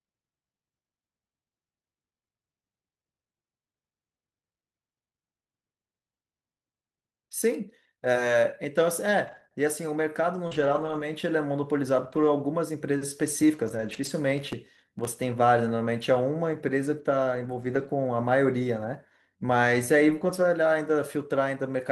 Sim, é, então, assim, é, e assim, o mercado no geral, normalmente ele é monopolizado por algumas empresas específicas, né? Dificilmente você tem várias, normalmente é uma empresa que está envolvida com a maioria, né? Mas aí, quando você vai olhar ainda, filtrar ainda mercados